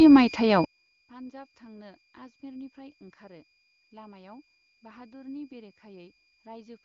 माइथायाव पान्जाब थांनो आजमेरनिफ्राय ओंखारो, लामायाव बाहादुरनि बेरेखायै राइजोफोर